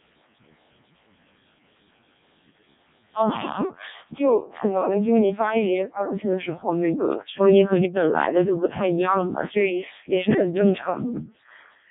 啊，就可能就是你发语音发出去的时候，那个声音和你本来的就不太一样吧，这也也是很正常的。